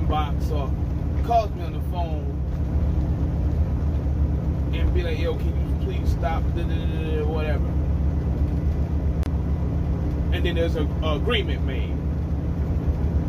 inbox or calls me on the phone and be like, yo, can you please stop, whatever. And then there's an agreement made.